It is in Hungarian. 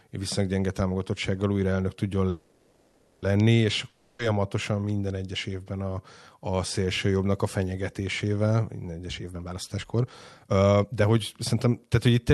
viszonylag gyenge támogatottsággal újra elnök tudjon lenni, és folyamatosan minden egyes évben a, a szélső jobbnak a fenyegetésével, minden egyes évben választáskor, de hogy szerintem, tehát hogy itt